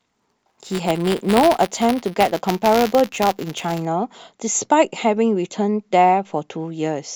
he had made no attempt to get a comparable job in China despite having returned there for two years